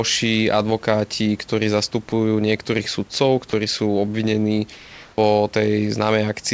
ďalší advokáti, ktorí zastupujú niektorých sudcov, ktorí sú obvinení po tej známej akcii